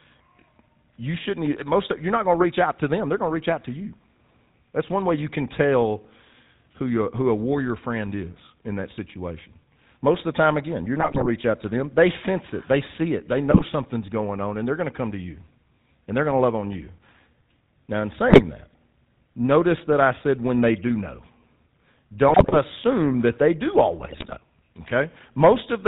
you shouldn't most you're not going to reach out to them. They're going to reach out to you. That's one way you can tell who, you, who a warrior friend is in that situation. Most of the time, again, you're not going to reach out to them. They sense it, they see it, they know something's going on, and they're going to come to you and they're going to love on you. Now, in saying that, notice that I said when they do know don't assume that they do always know. Okay? Most of the